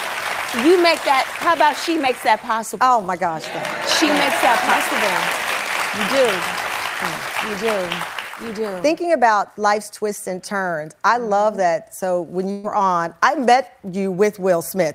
Mm. You make that, how about she makes that possible? Oh my gosh. She makes that possible. You do. You do. You do. Thinking about life's twists and turns, I mm. love that. So when you were on, I met you with Will Smith.